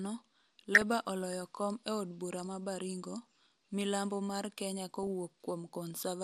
leba oloyo kom eod bura ma Baringo ,milambo mar Kenya kowuok kuom Conservative